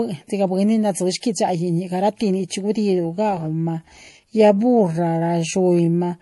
dhxigah bwin nin nadxi gui´dxaiñin garah´ti nichxí guniꞌluh ga´uma, ya burrah: ra´dxuyin´ma